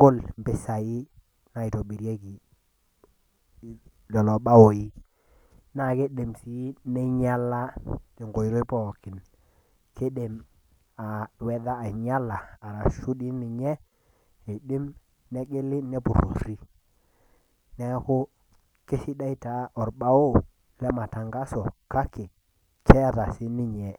mpisai naitobirieki lelo baoi naa keidim sii nainyala tenkoitoi pookin ,keidim wether ainyala ashu eidim dei ninye nepurori, neeku keisidai taa orbao lematangaso kake keeta siininye